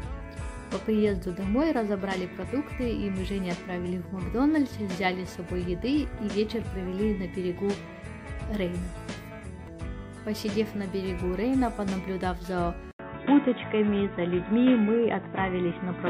По приезду домой разобрали продукты, и мы Женя отправили в Макдональдс, взяли с собой еды и вечер провели на берегу Рейна. Посидев на берегу Рейна, понаблюдав за уточками, за людьми мы отправились на